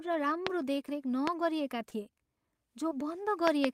र राम्रो देखरेख नगरिएका थिए, जो बन्द गरिएका